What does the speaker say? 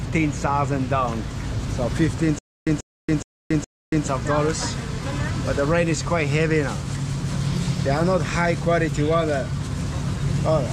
15,000 dong so 15,000 of dollars but the rain is quite heavy now they are not high quality water Oh, I